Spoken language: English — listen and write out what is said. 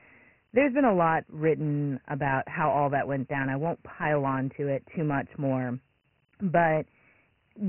there's been a lot written about how all that went down. I won't pile on to it too much more. But